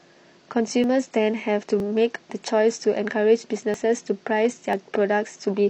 consumers then have to make the choice to encourage businesses to price their products to be